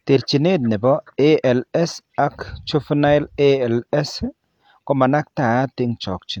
Terchinet nebo ALS ag , juvinile ALS komanaktaa en chakchinet